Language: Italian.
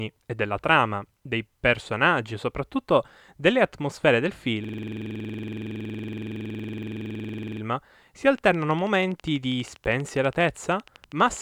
e della trama, dei personaggi e soprattutto delle atmosfere del film, si alternano momenti di spensieratezza, ma sempre in un ambiente criminale. È bello perché